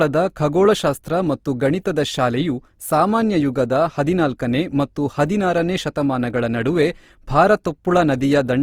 ಖಗೋಳಶಾಸ್ತ್ರ ಮತ್ತು ಗಣಿತದ ಶಾಲೆಯು ಸಾಮಾನ್ಯ ಯುಗದ ಹದಿನಾಲ್ಕನೇ ಮತ್ತು ಹದಿನಾರನೇ ಶತಮಾನಗಳ ನಡುವೆ ಭಾರತಪ್ಪುಳ ನದಿಯ